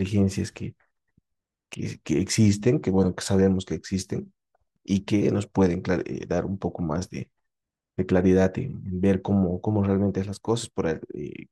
inteligencias que, que, que existen, que bueno, que sabemos que existen y que nos pueden clar- eh, dar un poco más de, de claridad en, en ver cómo, cómo realmente es las cosas, por el- eh,